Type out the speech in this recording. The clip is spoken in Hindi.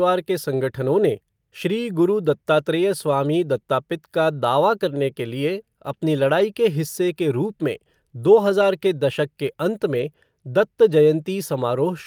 परिवार के संगठनों ने "श्री गुरु दत्तात्रेय स्वामी दत्तापित" का दावा करने के लिए अपनी लड़ाई के हिस्से के रूप में दो हजार के दशक के अंत में "दत्त जयंती" समारोह